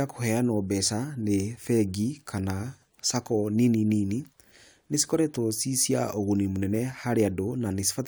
kũheanwo mbeca nĩ bengi kana sacco nini nini, ni cikoretwo ci cia ũguni mũnene harĩ andũ, na nĩcibataire